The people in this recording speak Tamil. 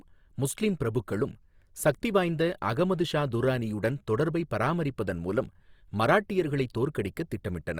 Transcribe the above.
முஸ்லீம் பிரபுக்களும் சக்திவாய்ந்த அகமது ஷா துர்ரானியுடன் தொடர்பைப் பராமரிப்பதன் மூலம் மராட்டியர்களைத் தோற்கடிக்கத் திட்டமிட்டனர்.